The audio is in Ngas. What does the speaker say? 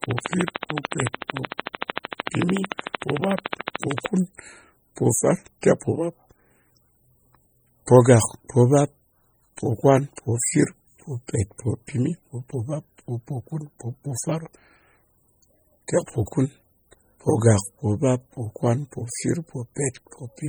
pofir, popèt, popimi, pobòbap, popòkun, popòfar, tekpòbap. Pogàk, pobap, pokwan, pofir, popèt, popimi, pobòbap, popòkun, popòfar, tekpokun. Pogàk, pobap, pokwan, pofir, popèt, popimi,